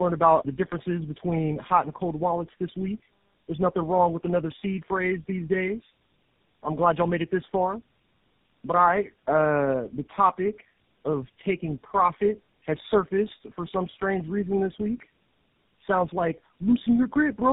learned about the differences between hot and cold wallets this week. There's nothing wrong with another seed phrase these days. I'm glad y'all made it this far. But all right, uh, the topic of taking profit has surfaced for some strange reason this week. Sounds like loosen your grip,